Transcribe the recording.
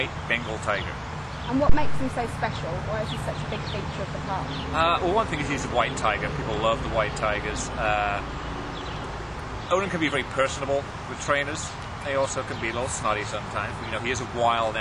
Bengal tiger. And what makes him so special? Why is he such a big feature of the park? Uh, well, one thing is he's a white tiger. People love the white tigers. Uh, Odin can be very personable with trainers. They also can be a little snotty sometimes. But, you know, he is a wild